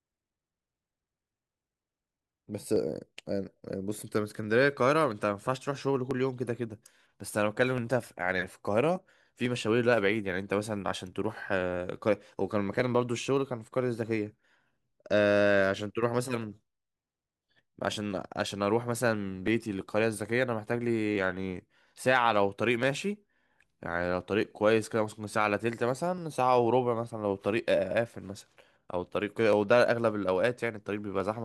بس آه، آه، بص انت من اسكندريه القاهره انت ما ينفعش تروح شغل كل يوم كده كده بس انا بتكلم ان انت في يعني في القاهره في مشاوير لا بعيد يعني انت مثلا عشان تروح آه، القا- هو كان مكان برضو الشغل كان في القريه الذكيه آه، عشان تروح مثلا عشان عشان اروح مثلا من بيتي للقريه الذكيه انا محتاج لي يعني ساعه لو طريق ماشي يعني لو طريق كويس كده ممكن ساعه الا تلت مثلا ساعه وربع مثلا لو الطريق آه، قافل مثلا او الطريق كده وده اغلب الاوقات يعني الطريق بيبقى زحمه